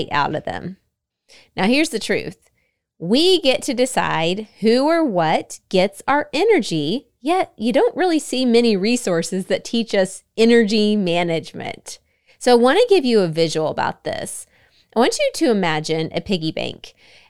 out of them? Now, here's the truth we get to decide who or what gets our energy, yet, you don't really see many resources that teach us energy management. So, I want to give you a visual about this. I want you to imagine a piggy bank.